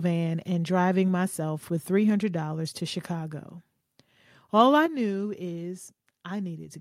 van and driving myself with $300 to Chicago. All I knew is I needed to